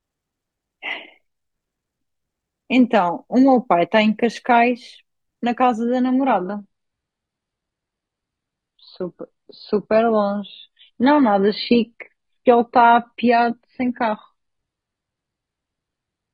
Então, o meu pai está em Cascais, na casa da namorada. Super, super longe. Não nada chique, porque ele está apeado sem carro.